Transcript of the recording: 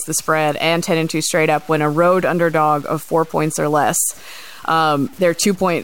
the spread and 10 and 2 straight up when a road underdog of four points or less. Um, they're two point,